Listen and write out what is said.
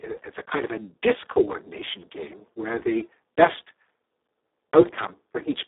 it's a kind of a discoordination game where the best outcome for each